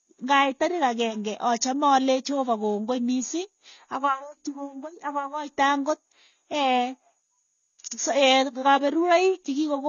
ng'ait tariik akenge achame aleech chehopa kongoi mising akawekchi kongoi akakaite ang'ot ss kaperuroiik chikikokona